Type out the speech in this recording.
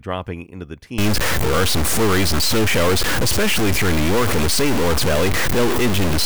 dropping into the teens. There are some flurries and snow showers, especially through New York and the St. Lawrence Valley. They'll edge into